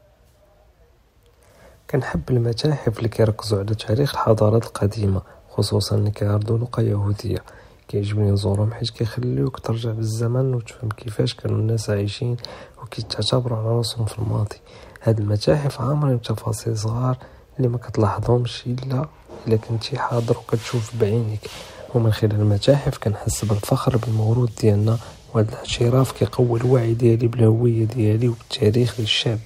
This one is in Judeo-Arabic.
קנהב אלמתאחהף אללי תאריכ אלחד'ראט אלקדימה, חוסוסן קי ערדו, קיעגבני נזורהום חית קיכלולכ תרג'ע לזמן ו תישוףהום כיפאש קאנו הנאס עיישין, ו קיעתמדו עלא רוסהום פי אלמאד, האד אלמתאחהף עאמירין בתפאסיל סגאר אללי מא תלתחזםש אלא אילא קנתי חאדר ו קנתי קתשוף בעינכ, ומן חרל אלמתאחהף קנהס ב אלפח'ר ב אלמורות דיאלנא, ו האד אלתרת קיקווי אלואעי דיאלי ב אלהויה דיאלי ובתאריכ ב אלשעב